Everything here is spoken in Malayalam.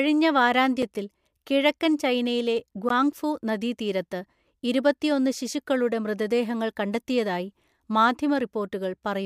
കഴിഞ്ഞ വാരാന്ത്യത്തിൽ കിഴക്കൻ ചൈനയിലെ ഗ്വാങ്ഫു നദി തീരത്ത് ഇരുപത്തിഒന്ന് ശിശുക്കളുടെ മൃതദേഹങ്ങൾ കണ്ടെത്തിയതായി മാധ്യമ റിപ്പോർട്ടുകൾ